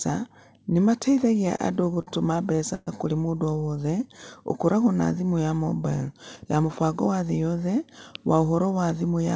nĩ mateithagia andũ gũtũma mbeca kũrĩ mũndũ o wothe ũkoragwo na thimũ ya mobailo ya Mũbango wa Thĩ Yothe wa Ũhoro wa thimũ